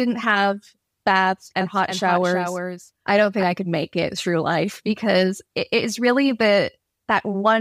didn't have baths and hot showers, I don't think I could make it through life because it is really the that one